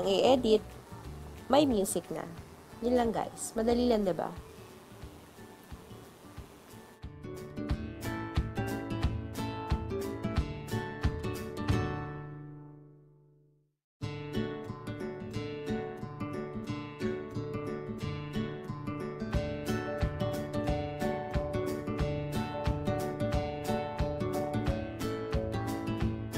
i-edit. May music na. Yun lang guys. Madali lang, ba? Diba?